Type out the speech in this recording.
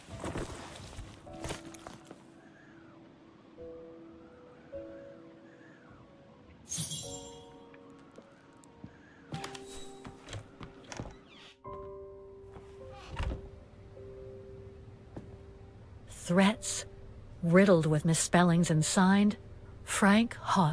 Threats, riddled with misspellings and signed, Frank Hoss,